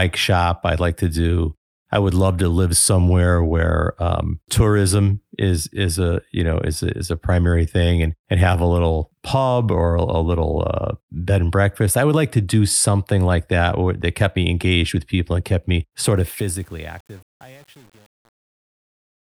bike shop. I'd like to do I would love to live somewhere where um, tourism is is a you know is a, is a primary thing, and and have a little pub or a, little uh, bed and breakfast. I would like to do something like that, or that kept me engaged with people and kept me sort of physically active. I actually get a lot of satisfaction out of